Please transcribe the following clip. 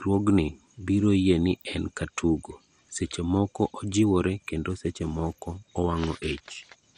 tiegruogni biro yie ni en katugo, seche moko ojiwore kendo seche moko owang'o ich.